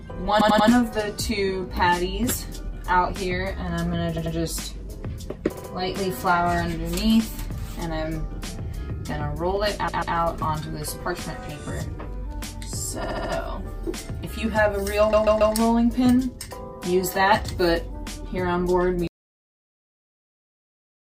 one of the two patties out here and I'm gonna just lightly flour underneath and I'm gonna roll it out onto this parchment paper. So if you have a real rolling pin, use that, but here on board we